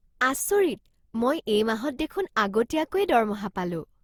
আচৰিত! মই এই মাহত দেখোন আগতীয়াকৈয়ে দৰমহা পালোঁ!